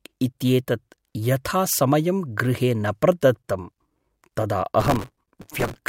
इत्येतद् यथासमयं गृहे न प्रदत्तं तदा अहं व्यग्रः